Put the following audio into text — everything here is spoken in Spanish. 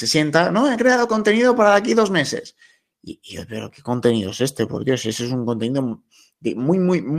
se sienta, no, he creado contenido para aquí dos meses. Y, yo, pero ¿qué contenido es este? Por Dios, ese es un contenido de muy, muy, muy